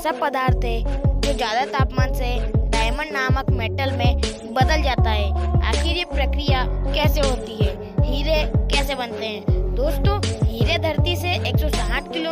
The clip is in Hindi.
ऐसा पदार्थ है जो ज़्यादा तापमान से डायमंड नामक मेटल में बदल जाता है आखिर ये प्रक्रिया कैसे होती है हीरे कैसे बनते हैं दोस्तों हीरे धरती से 160